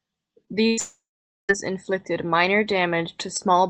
These inflicted minor damage to small